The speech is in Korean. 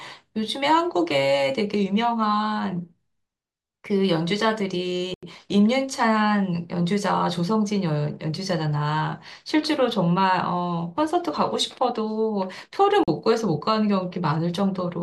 요즘에 한국에 되게 유명한 그 연주자들이 임윤찬 연주자와 조성진 여- 연주자잖아. 실제로 정말 어, 콘서트 가고 싶어도 표를 못 구해서 못 가는 경우가 많을 정도로